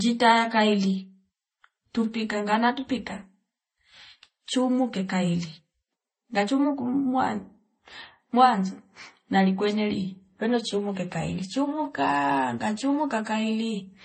njitaya kaili tupika ngana tupika chumu ke kaili nga chumu kuumwana mwanzo nali kweneli kwene cheumo kekaili chumukaa ngachumu kakaili